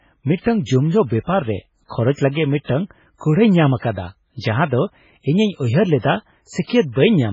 ᱢᱤᱫᱴᱟᱝ ᱧᱩᱢᱡᱚᱝ ᱵᱮᱯᱟᱨᱟ ᱨᱮ ᱠᱷᱚᱨᱚᱪ ᱞᱟᱹᱜᱤᱫ ᱢᱤᱫᱴᱟᱝ ᱠᱩᱲᱟᱹᱭᱤᱧ ᱧᱟᱢ ᱟᱠᱟᱫᱟ ᱡᱟᱦᱟ ᱫᱚ ᱤᱧᱤᱧ ᱩᱭᱦᱟᱹᱨ ᱞᱮᱫᱟ ᱥᱟᱹᱠᱭᱟᱹᱛ ᱵᱟᱹᱧ ᱧᱟᱢᱟ